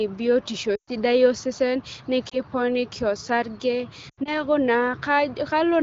biotisho sidai osesen nikiponiki osarge neeku naa kalo